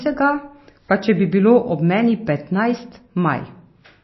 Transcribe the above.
se ga, pa če bi bilo ob meni petnajst Maj.